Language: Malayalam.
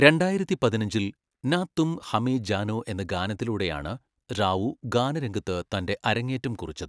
രണ്ടായിരത്തിപതിനഞ്ചിൽ, നാ തും ഹമേ ജാനോ എന്ന ഗാനത്തിലൂടെയാണ് റാവു ഗാനരംഗത്ത് തന്റെ അരങ്ങേറ്റം കുറിച്ചത്.